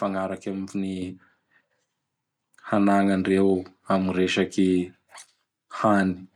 mifagnaraky am hanagnandreo amin'ny resaky hany.